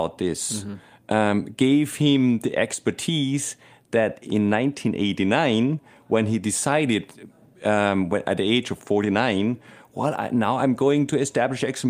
this mm-hmm. um, gave him the expertise that in 1989, when he decided um, when, at the age of 49 well, I, now I'm going to establish actually